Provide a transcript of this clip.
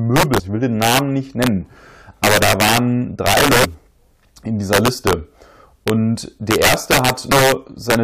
Möbelhaus. Ich will den Namen nicht nennen. Aber da waren drei Leute in dieser Liste. Und der erste hat nur seine